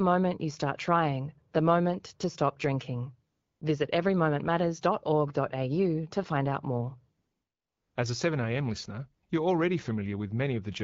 moment you start trying the moment to stop drinking. Visit everymomentmatters.org.au to find out more. As a 7am listener, you're already familiar with many of the